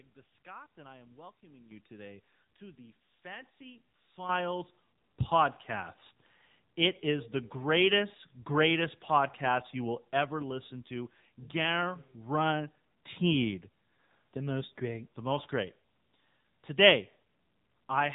the Scott, and I am welcoming you today to the Fancy Files podcast. It is the greatest, greatest podcast you will ever listen to, guaranteed. The most great. The most great. Today, I